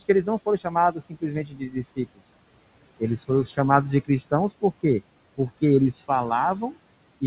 que eles não foram chamados simplesmente de discípulos. Eles foram chamados de cristãos por quê? Porque eles falavam e